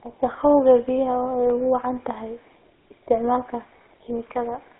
Wasakhowga biyaha oo ay ugu wacan tahay isticmaalka kiimikada.